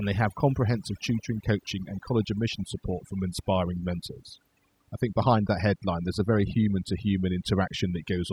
and they have comprehensive tutoring, coaching, and college admission support from inspiring mentors. I think behind that headline, there's a very human to human interaction that goes